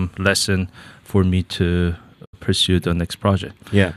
lesson for me to pursue the next project. Yeah.